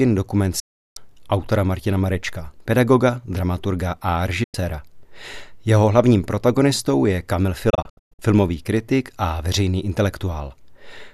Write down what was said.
kin dokument autora Martina Marečka, pedagoga, dramaturga a režiséra. Jeho hlavním protagonistou je Kamil Fila, filmový kritik a veřejný intelektuál.